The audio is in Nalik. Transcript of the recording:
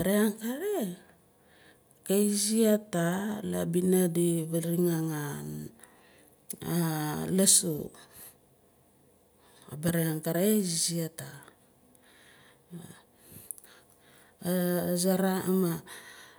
ang kare xa izi hata la bina di viring lassu abere angkare xa izi hata abere